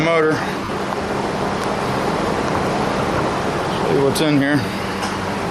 motor. Show you what's in here.